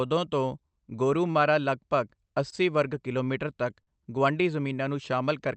ਉਦੋਂ ਤੋਂ, ਗੋਰੁਮਾਰਾ ਲਗਭਗ ਅੱਸੀ ਵਰਗ ਕਿਲੋਮੀਟਰ ਤੱਕ ਗੁਆਂਢੀ ਜ਼ਮੀਨਾਂ ਨੂੰ ਸ਼ਾਮਲ ਕਰਕੇ